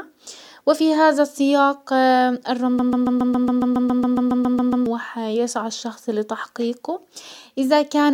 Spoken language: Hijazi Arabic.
وفي هزا السياق الرمزية طموح يسعى الشخص لتحقيق. ازا كانت